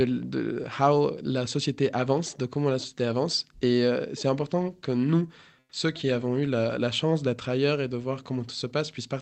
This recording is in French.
de, how la société avance, de comment la société avance. Et euh, c'est important que nous, ceux qui avons eu la, la chance d'être ailleurs et de voir comment tout se passe, puissent